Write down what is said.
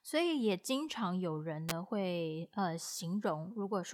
所以也经常有人呢会呃形容，如果